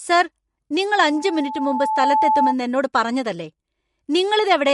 Sir, നിങ്ങൾ അഞ്ച് minute മുമ്പ് സ്ഥലത്തു എത്തുമെന്ന് എന്നോട് പറഞ്ഞതല്ലേ . നിങ്ങൾ ഇത് എവിടെയാ?